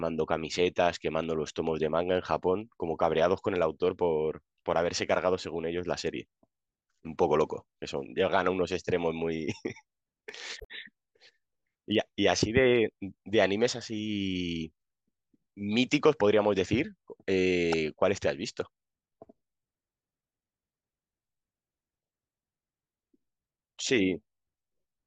quemando camisetas, quemando los tomos de manga en Japón, como cabreados con el autor por, por haberse cargado, según ellos, la serie. Un poco loco. Que son, llegan a unos extremos muy. Y, y así de, de, animes así míticos, podríamos decir. Eh, ¿Cuáles te has visto? Sí,